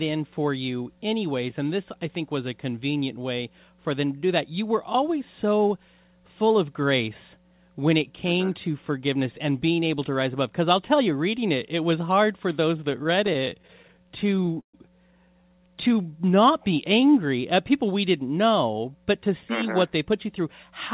in for you anyways and this i think was a convenient way for them to do that you were always so full of grace when it uh-huh. came uh-huh. to forgiveness and being able to rise above because i'll tell you reading it it was hard for those that read it to to not be angry at people we didn't know but to see uh-huh. what they put you through